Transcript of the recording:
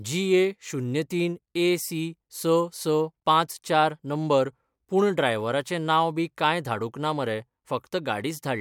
जी ए शुन्य तीन ए सी स स पांच चार नंबर पूण ड्रायव्हराचें नांव बी कांय धाडूंक ना मरे फक्त गाडीच धाडल्या